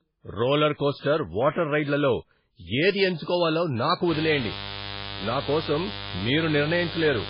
Roller coaster, water రైడ్లలో ఏది ఎంచుకోవాలో నాకు వదిలేయండి, నా కోసం మీరు నిర్ణయించలేరు.